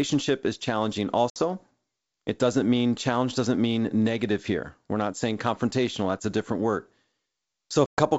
relationship is challenging also. It doesn't mean challenge doesn't mean negative here. We're not saying confrontational, that's a different word. So if couple